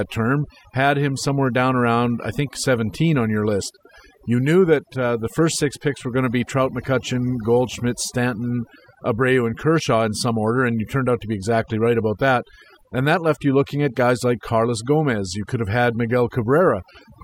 term, had him somewhere down around, I think, 17 on your list. You knew that uh, the first six picks were going to be Trout, McCutchen, Goldschmidt, Stanton, Abreu, and Kershaw in some order, and you turned out to be exactly right about that. And that left you looking at guys like Carlos Gomez. You could have had Miguel Cabrera,